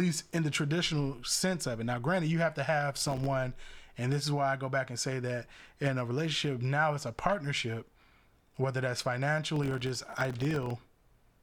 least in the traditional sense of it. Now, granted, you have to have someone, and this is why I go back and say that in a relationship, now it's a partnership whether that's financially or just ideal,